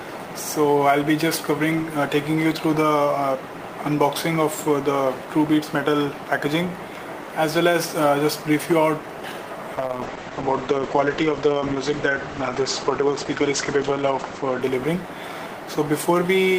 So I'll be just covering, uh, taking you through the uh, unboxing of uh, the Trubeats Metal packaging as well as uh, just brief you out about the quality of the music that this portable speaker is capable of delivering. So before we